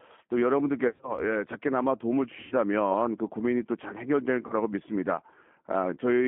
또 여러분들께서 예, 작게나마 도움을 주신다면 그 고민이 또 잘 해결될 거라고 믿습니다. 아,